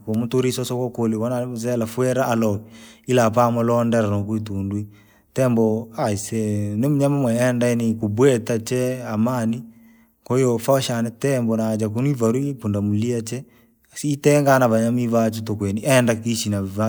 kumtuli isoso kukuli kuna mzela fwila aloo. Ila apa mulonde robwitundwi, tembo aisee nimnyama mwe enda ni ikubwita chee amani, kwahiyo fausha na tembo naja kunivali pundamilia chee, siitenga nava vaaji tuku yaani enda kuishi navivachu